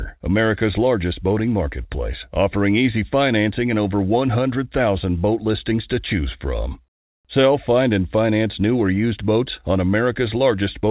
America's largest boating marketplace, offering easy financing and over 100,000 boat listings to choose from. Sell, find, and finance new or used boats on America's largest